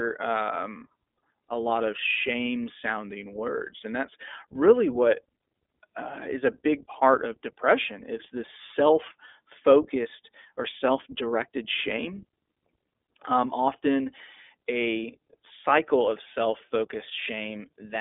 um, a lot of shame sounding words. And that's really what uh, is a big part of depression. It's this self focused or self directed shame. Um, often a cycle of self focused shame